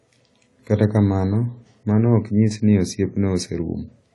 Kata kamano, mano ok nyis ni osiepno oserumo.